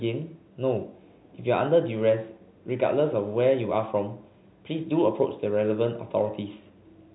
again no if you are under duress regardless of where you are from please do approach the relevant authorities